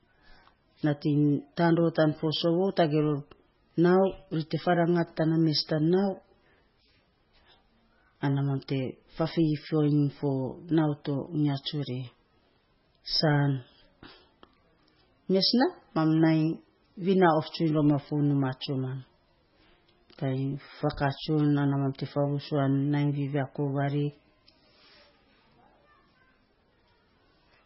nating taan ror tan fo sovou tagei ror nau, ri te fa rangat tana mes tan nau, ana mam te fafifoiny fo nau to unya tsuri. San mes nainy, mam nainy vinau of tsun rom fo numaa tsumam. kainy faka tsun ana mam te favusuan, nei viviako varik